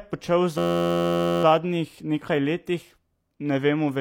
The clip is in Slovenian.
počel v zadnjih nekaj letih, ne vemo